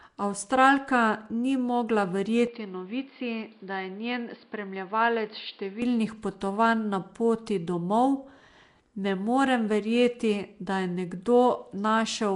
Avstralka ni mogla verjeti novici, da je njen spremljevalec številnih potovanj na poti domov: 'Ne morem verjeti, da je nekdo našel